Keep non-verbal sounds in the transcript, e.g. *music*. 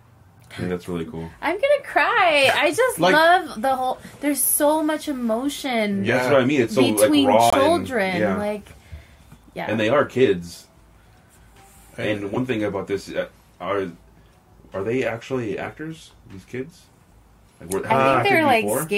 that's really cool. I'm gonna cry. I just *laughs* like, love the whole. There's so much emotion. Yeah, that's what I mean. It's so between like, children, and, yeah. like, yeah, and they are kids. And one thing about this, uh, are are they actually actors? These kids? Like, were, I think they're like